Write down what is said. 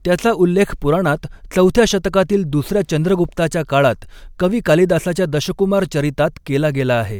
त्याचा उल्लेख पुराणांत, चौथ्या शतकातील दुसऱ्या चंद्रगुप्ताच्या काळात, कवी कालिदासाच्या दशकुमार चरितात केला गेला आहे.